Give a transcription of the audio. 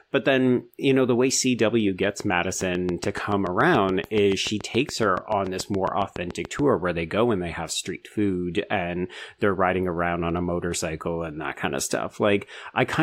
But then, you know, the way CW gets Madison to come around is she takes her on this more authentic tour where they go and they have street food and they're riding around on a motorcycle and that kind of stuff. Like, I kind